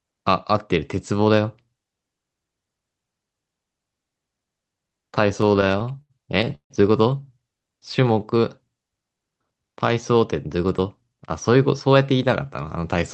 あ、合ってる。鉄棒だよ。体操だよ。え、どういうこと種目、体操ってどういうことあ、そういうこ、そうやって言いたかったのあの体操